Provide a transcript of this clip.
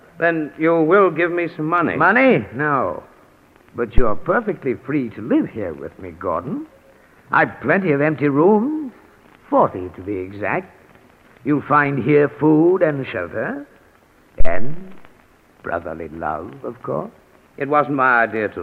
Then you will give me some money. Money? No. But you're perfectly free to live here with me, Gordon. I've plenty of empty rooms, 40 to be exact. You'll find here food and shelter, and brotherly love, of course. It wasn't my idea to